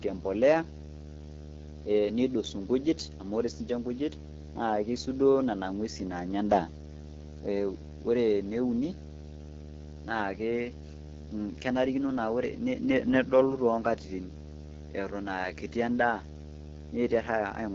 olchala, neidosu nkujit amu kisudoo Nena nguesin naanya endaa. Ore ene uni naa kenarikino nedolu toonkatitin eton aa kiti endaa pee atumoki